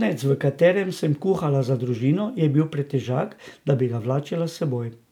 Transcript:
Lonec, v katerem sem kuhala za družino, je bil pretežak, da bi ga vlačila s seboj.